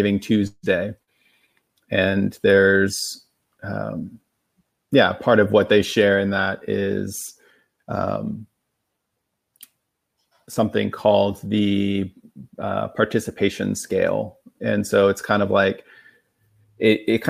Giving Tuesday, and there's um, yeah part of what they share in that is um, something called the uh, participation scale, and so it's kind of like it, it kind